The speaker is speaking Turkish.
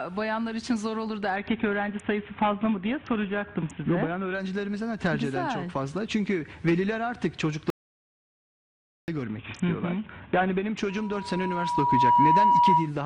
bayanlar için zor olur da erkek öğrenci sayısı fazla mı diye soracaktım size. Yo, bayan öğrencilerimizden de tercih Güzel. eden çok fazla. Çünkü veliler artık çocuklarını görmek istiyorlar. Hı hı. Yani benim çocuğum 4 sene üniversite okuyacak. Neden iki dil daha